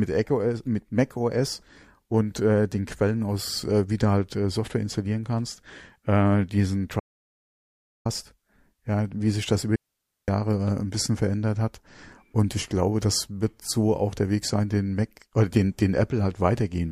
mit, OS, mit Mac OS und äh, den Quellen aus, äh, wie du halt äh, Software installieren kannst, äh, diesen Trust hast, ja, wie sich das über Jahre äh, ein bisschen verändert hat, und ich glaube, das wird so auch der Weg sein, den Mac, oder den, den Apple halt weitergehen